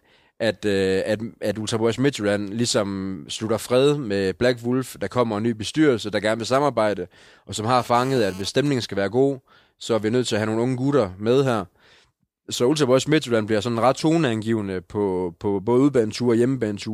at, øh, at, at Ultra Boys Midtjylland ligesom slutter fred med Black Wolf, der kommer en ny bestyrelse, der gerne vil samarbejde, og som har fanget, at hvis stemningen skal være god, så er vi nødt til at have nogle unge gutter med her. Så Ultra Boys Midtjylland bliver sådan ret toneangivende på, på både udbaneture og hjemmebaneture,